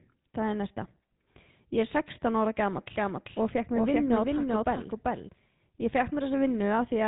Það er næsta. Ég er 16 ára gamal og fekk mér vinnu á Taco Bell. Ég fekk mér þessa vinnu að því